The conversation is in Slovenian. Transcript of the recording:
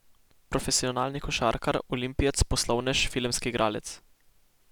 Profesionalni košarkar, olimpijec, poslovnež, filmski igralec.